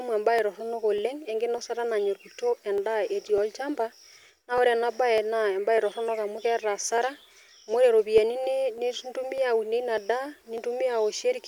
embae toronok oleng enkinosata nanya orkuto endaa etii olchamba , naa ore ena bae naa toronok amu keeta asara amu ore iropiyiani nintumia aunie ina daa, nintumia aoshie